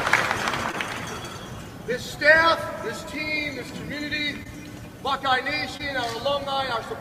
this team, this community, Buckeye Nation, our alumni, our